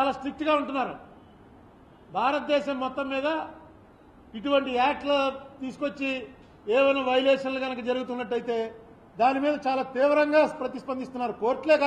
చాలా స్ట్రిక్ట్గా ఉంటున్నారు భారతదేశం మొత్తం మీద ఇటువంటి యాక్ట్లు తీసుకొచ్చి ఏమైనా వైలేషన్లు కనుక జరుగుతున్నట్టయితే దాని మీద చాలా తీవ్రంగా ప్రతిస్పందిస్తున్నారు కోర్టులే